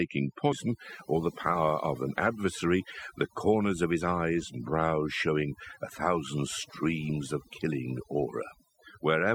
taking poison, or the power of an adversary, the corners of his eyes and brows showing a thousand streams of killing aura. Wherever